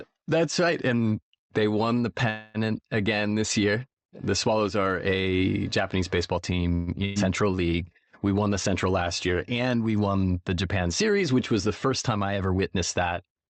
that's right and they won the pennant again this year the Swallows are a Japanese baseball team in the hmm. Central League. We won the Central last year and we won the Japan Series, which was the first time I ever witnessed that